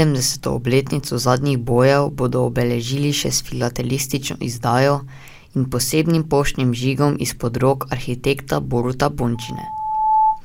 Sedemdeseto obletnico zadnjih bojev bodo obeležili še s filatelistično izdajo in posebnim poštnim žigom izpod rok arhitekta Boruta Bončine.